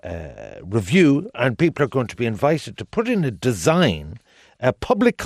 uh, review and people are going to be invited to put in a design. A public